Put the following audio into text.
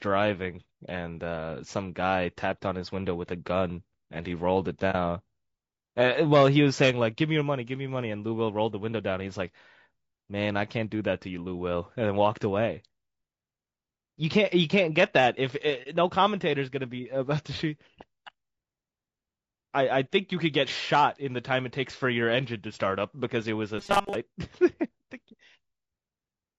driving and uh, some guy tapped on his window with a gun and he rolled it down. Uh, well, he was saying like, "Give me your money, give me your money," and Lou Will rolled the window down. he's like, "Man, I can't do that to you, Lou Will," and then walked away. You can't, you can't get that if uh, no commentator's gonna be about to shoot. I, I think you could get shot in the time it takes for your engine to start up because it was a stoplight.